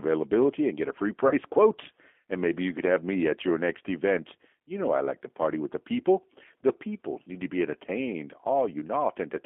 availability and get a free price quote. And maybe you could have me at your next event. You know, I like to party with the people. The people need to be entertained. Are you not